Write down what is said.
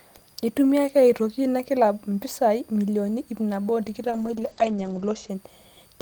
Eitumia ake ina kilab aitoki mpisai milionini 126 ainyang'u loshen te